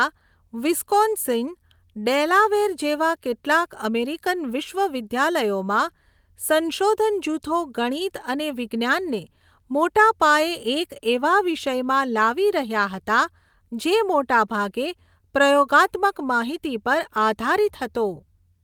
Wisconsin, Delaware જેવાં કેટલાંક American વિશ્વવિદ્યાલયોમાં સંશોધન જૂથો ગણિત અને વિજ્ઞાનને મોટા પાયે એક એવા વિષયમાં લાવી રહ્યા હતા જે મોટાભાગે પ્રયોગાત્મક માહિતી પર આધારિત હતો.